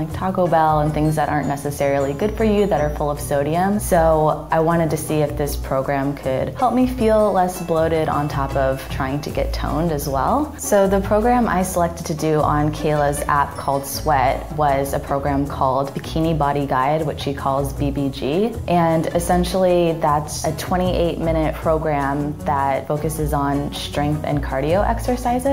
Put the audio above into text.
like Taco Bell and things that aren't necessarily good for you that are full of sodium. So I wanted to see if this program could help me feel less bloated on top of trying to get toned as well. So the program I selected to do on Kayla's app called Sweat was a program called Bikini Body Guide, which she calls BBG. And essentially that's a 28 minute program that focuses on strength and cardio exercises